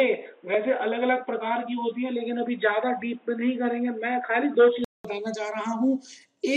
वैसे अलग अलग प्रकार की होती है लेकिन अभी ज्यादा डीप में नहीं करेंगे मैं खाली दो चीजें बताना चाह रहा हूं